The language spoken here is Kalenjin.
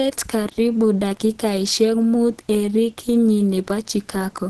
let laribu dakigaisyek muut eng rekidinyi nebo Chikago